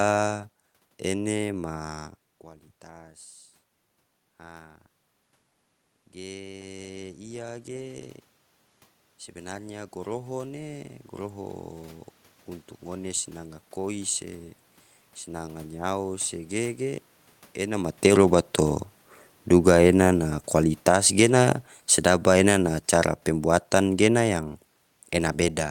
ene ma kualitas, aa geee iya ge sebenarnya goroho ne, gorohoo untuk ngone sinanga koi se sinanga nyao se ge ge, ena matero bato, duga ena na kualitas gena sedaba ena na cara pembuatan gena yang ena beda.